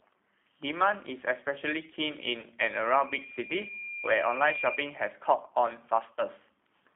demand is especially keen in and around big cities where online shopping has caught on fastest